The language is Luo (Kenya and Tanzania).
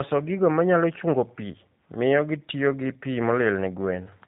Koso gigo manyalo chungo pii mio gitiyogi pii molil ne gwen